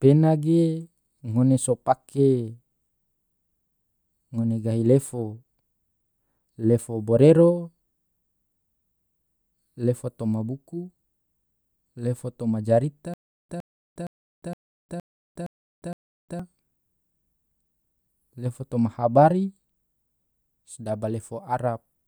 pena ge ngone so pake, ngone gahi lefo, lefo borero, lefo toma buku, lefo jarita, lefo habari, sedaba lefo arab.